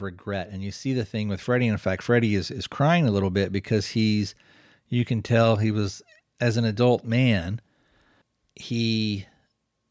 regret. And you see the thing with Freddie. In fact, Freddie is, is crying a little bit because he's you can tell he was as an adult man, he